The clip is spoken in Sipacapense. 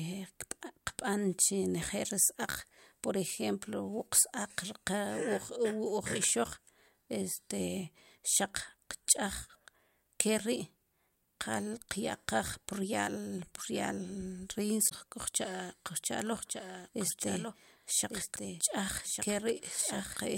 qb'an chi nejel ri s-aaq por ejemplo wu qsaaq ri qa wu uj ixoq este xaq qch'aj ke ri' qal qyaqaj prya'l prya'l rinso kojcha kojcha'lo este xaq qch'aj ke ri' xaq